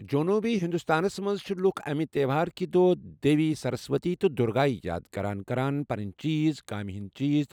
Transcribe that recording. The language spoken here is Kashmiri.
جنوبی ہندوستانس منٛز چھِ لُکھ امہِ تہوار کہِ دۅہ دیوی سرسوتی تہٕ دُرگایہِ یاد کران کران پنٕنۍ چیز، کامہِ ہٕنٛدۍ چیز،